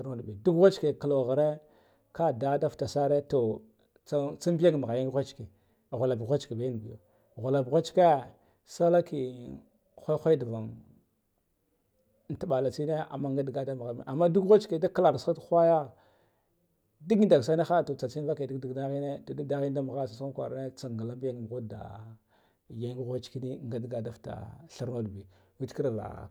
munbe duk wachike kulla khari kuhdu daltuta sare toh, tsan tsongam ngayen wachike khulab wachiken yen biya khulub wachike salakin khawai khuwai dagon an tubba tsene nga dagala daggabe amman ngig wuchike ndakal da haya ndig ndak sanaha tuh tsatsene vaha dak dedan inne ngig ndal da makha tsatsen kwarine tsan ngalon biya buhada yan wachike ngadalda fa threa be wachiken khara